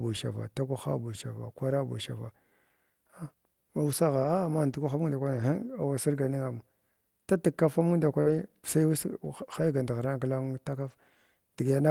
bushava ta kwaha bushava kwana ba ushava a ma usagha ma ndukwahamung gha awasirga ningama tatig kafamung ndakwani sai us hangant ghran kla takaf digi anag